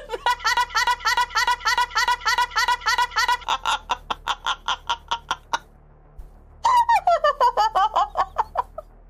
that